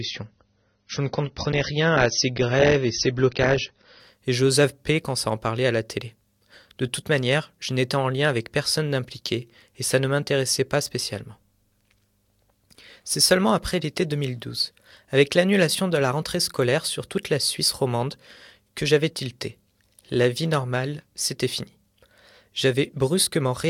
Je ne comprenais rien à ces grèves et ces blocages, et j'osais paix quand ça en parlait à la télé. De toute manière, je n'étais en lien avec personne d'impliqué, et ça ne m'intéressait pas spécialement. C'est seulement après l'été 2012, avec l'annulation de la rentrée scolaire sur toute la Suisse romande, que j'avais tilté. La vie normale, c'était fini. J'avais brusquement